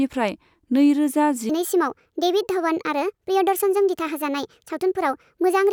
नैरोजा जिनैसिमाव डेभिड धवन आरो प्रियदर्शनजों दिथा होजानाय सावथुनफोराव मोजां